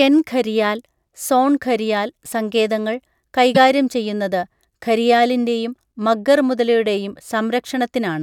കെൻ ഘരിയാൽ, സോൺ ഘരിയാൽ സങ്കേതങ്ങൾ കൈകാര്യം ചെയ്യുന്നത് ഘരിയാലിന്റെയും മഗ്ഗർ മുതലയുടെയും സംരക്ഷണത്തിനാണ്.